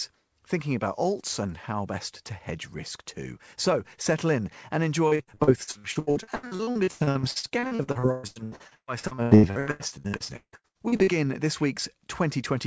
thinking about alts and how best to hedge risk too. So settle in and enjoy both some short and longer term scanning of the horizon by some of the very best in the business. We begin this week's 2024